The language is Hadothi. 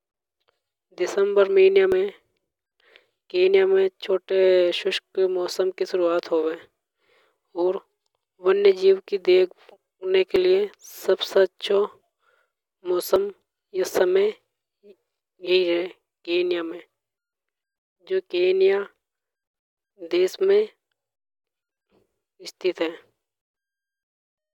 दिसंबर मिनीया में केन्या में छोटे सूक्ष्म मौसम की शुरुआत होवे और वन्य जीव को देखने के लिए सबसे अच्छों मौसम या समय यही हे केन्या में जो केन्या देश में स्थित है।